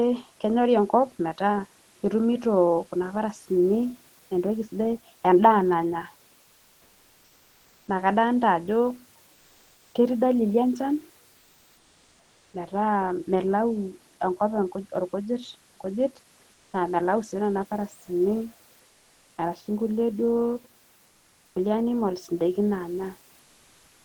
kenyori enkop metaa etumito kuna parasini endaa nanya , naa kadolta ajo ketii dalili enchan metaa melau imparasini irkujit ashu kulie duo animals indaiki nanya .